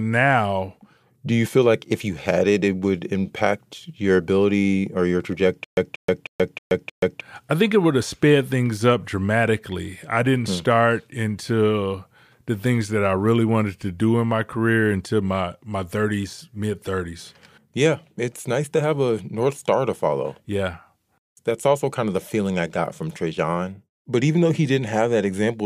now do you feel like if you had it, it would impact your ability or your trajectory I think it would have sped things up dramatically. I didn't hmm. start until the things that I really wanted to do in my career until my my 30s, mid 30s. Yeah, it's nice to have a north star to follow. Yeah. That's also kind of the feeling I got from Trajan But even though he didn't have that example